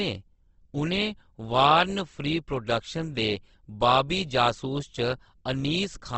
उʼनें Born free production दे बाबी जसूस च अनीस